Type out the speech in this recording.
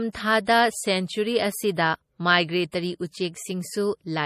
ꯊꯥꯗ ꯁꯦꯟꯆ꯭ꯋꯔꯤ ꯑꯁꯤꯗ ꯃꯥꯏꯒ꯭ꯔꯦꯇꯔꯤ ꯎꯆꯦꯛꯁꯤꯡꯁꯨ